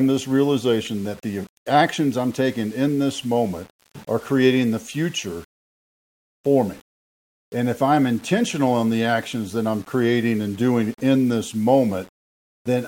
to this realization that the actions I'm taking in this moment are creating the future for me. And if I'm intentional in the actions that I'm creating and doing in this moment, then